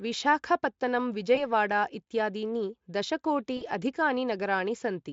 विशाखापत्तनं विजयवाडा इत्यादीनि दशकोटिा अधिकानि नगराणि सन्ति ।